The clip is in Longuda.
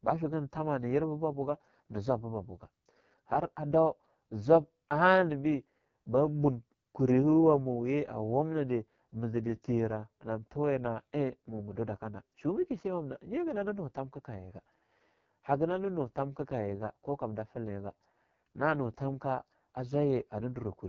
ba shugan tama ne yirba babuga na zwababuga, har a dau zwab anah be ba bun kuriwa wamu ye a wumnede, ma zide tiyerah nam tuwe na ein mu madudaka na, shumaki shein wamna nye gana nu natamka kayiga hagah nana nu tamka kayegah ko kamda feleingah. Na nu tamka a zwai ye hana durah